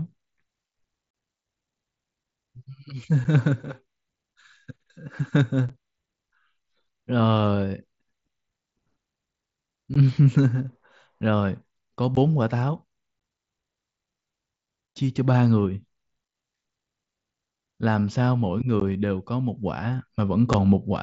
rồi rồi có bốn quả táo chia cho ba người Làm sao mỗi người đều có một quả mà vẫn còn một quả